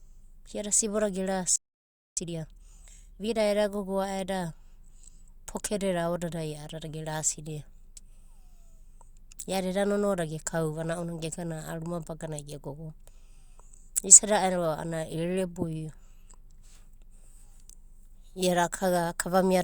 I'ada siboda ge ra'asidia, vida eda gogo a eda, pokete da aodadai gerasi dia. I'a deda nonoana ge kauva, ana ounana a ruma baganai ge gogo. Isada ero ana erere boi'o. I'ada kava miado